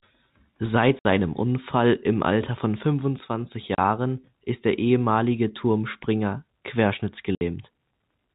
Seit seinem Unfall im Alter von fünfundzwanzig Jahren ist der ehemalige Turmspringer querschnittsgelähmt.